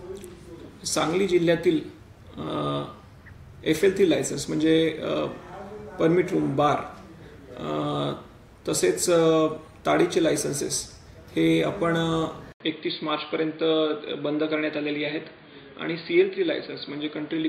सांगली जिल्ह्यातील F L three licence म्हणजे permit room bar तसेच ताडीचे लायसन्सेस हे आपण एकतीस मार्चपर्यंत बंद करण्यात आलेली आहेत आणि सी एल थ्री लायसन्स म्हणजे कंट्री